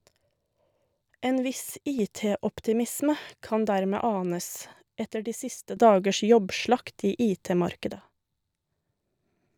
En viss IT-optimisme kan dermed anes, etter de siste dagers jobbslakt i IT-markedet.